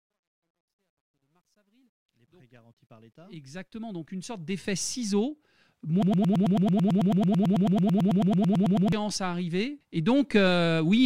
devoir être remboursés à partir de mars-avril. Les prêts garantis par l'État. Exactement, donc une sorte d'effet ciseau, moins échéances à arriver. Et donc, oui,